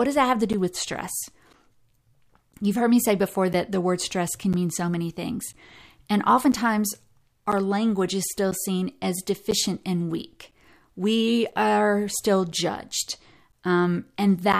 does that have to do with stress? You've heard me say before that the word stress can mean so many things. And oftentimes, our language is still seen as deficient and weak. We are still judged. Um, and